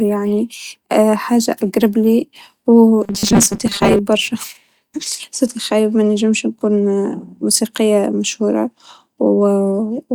،يعني يمكن رياضة شوي، أميل لإلها لكن الموسيقى مرة بعيدة عنها ،ومرة